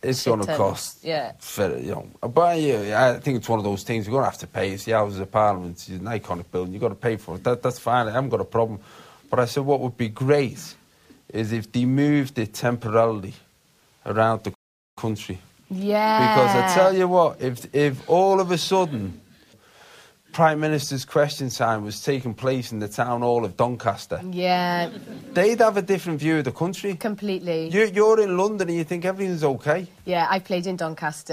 It's going to cost. Yeah. For, you know, but yeah, I think it's one of those things you're going to have to pay. It's the Houses of Parliament, it's an iconic building, you've got to pay for it. That, that's fine, I haven't got a problem. But I said what would be great is if they moved it temporarily around the country. Yeah. Because I tell you what, if, if all of a sudden Prime Minister's question time was taking place in the town hall of Doncaster. Yeah. They'd have a different view of the country. Completely. You, you're in London and you think everything's okay. Yeah, I played in Doncaster.